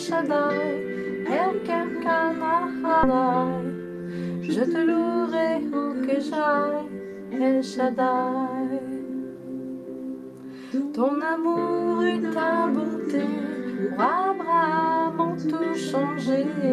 Shaddai, El Kerkana Adonai. Je te louerai où que j'aille, El Shaddai. Ton amour et ta bonté, bras, bras tout changé.